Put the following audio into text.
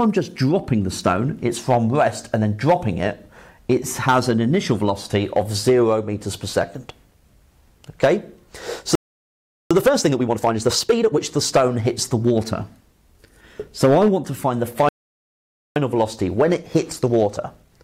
I'm just dropping the stone, it's from rest and then dropping it, it has an initial velocity of 0 meters per second. Okay? So the first thing that we want to find is the speed at which the stone hits the water. So I want to find the final velocity when it hits the water.